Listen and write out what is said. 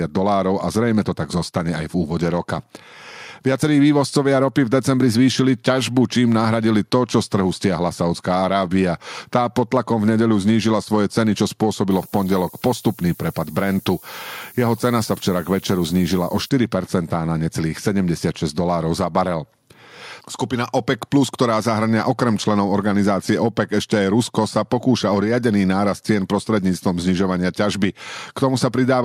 dolárov a zrejme to tak zostane aj v úvode roka. Viacerí vývozcovia ropy v decembri zvýšili ťažbu, čím nahradili to, čo z trhu stiahla Saudská Arábia. Tá pod tlakom v nedeľu znížila svoje ceny, čo spôsobilo v pondelok postupný prepad Brentu. Jeho cena sa včera k večeru znížila o 4% na necelých 76 dolárov za barel. Skupina OPEC+, plus, ktorá zahrania okrem členov organizácie OPEC ešte aj Rusko, sa pokúša o riadený náraz cien prostredníctvom znižovania ťažby. K tomu sa pridávajú